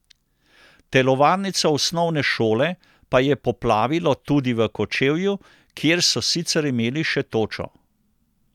Telovadnico osnovne šole pa je poplavilo tudi v Kočevju, kjer so sicer imeli še točo.